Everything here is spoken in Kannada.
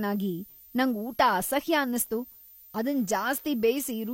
ನಂಗ್, ಊಟ ಅಸಹ್ಯ ಅನ್ನಿಸ್ತು ಅದನ್ ಜಾಸ್ತಿ ಬೇಯ್ಸಿ